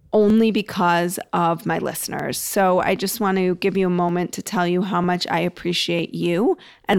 only because of my listeners. So I just want to give you a moment to tell you how much I appreciate you and